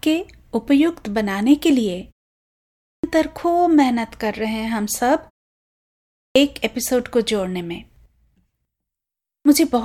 उपयुक्त बनाने के लिए निरंतर खूब मेहनत कर रहे हैं हम सब एक एपिसोड को जोड़ने में मुझे